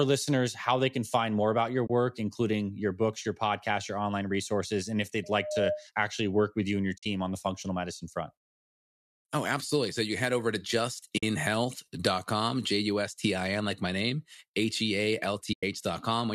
listeners how they can find more about your work, including your books, your podcast, your online resources, and if they'd like to actually work with you and your team on the functional medicine front. Oh, absolutely. So you head over to justinhealth.com, J U S T I N, like my name, H E A L T H.com. When